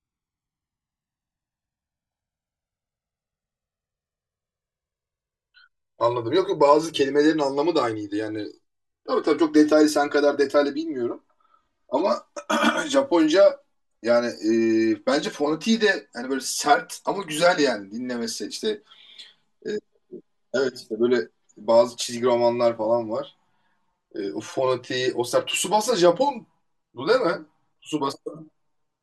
Anladım. Yok yok bazı kelimelerin anlamı da aynıydı. Yani tabii tabii çok detaylı sen kadar detaylı bilmiyorum. Ama Japonca yani e, bence fonetiği de hani böyle sert ama güzel yani dinlemesi işte Evet işte böyle bazı çizgi romanlar falan var. E, o fonetiği, o ser. Tsubasa Japon bu değil mi? Tsubasa.